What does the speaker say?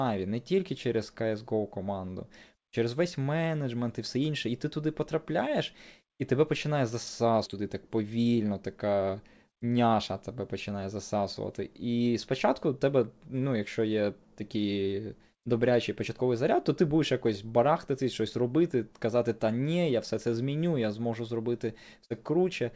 Наві, не тільки через CSGO команду, через весь менеджмент і все інше. І ти туди потрапляєш, і тебе починає засасувати туди так повільно, така. Няша тебе починає засасувати. І спочатку тебе, ну, якщо є такі добрячий початковий заряд, то ти будеш якось барахтатись, щось робити, казати, та ні, я все це зміню, я зможу зробити все круче.